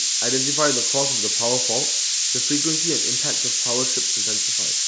identify the cause of the power fault the frequency and impact of power trips intensified